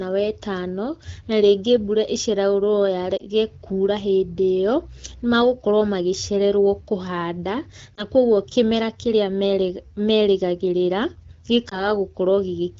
na wetano, na rĩngĩ mbura ĩcererwo yage kuura hĩndĩ ĩyo, nĩ magũkorwo magĩcererwo kũhanda, koguo kĩmera kĩrĩa merĩgagĩrĩra, gĩkaga gukorwo